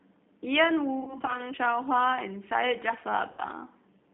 Ian Woo Fan Shao Hua and Syed Jaafar Albar